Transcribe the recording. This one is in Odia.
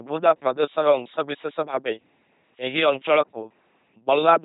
ଅର୍ବୁଦା ପ୍ରଦେଶର ଅଂଶବିଶେଷ ଭାବେ ଏହି ଅଞ୍ଚଳକୁ ବଲ୍ଲା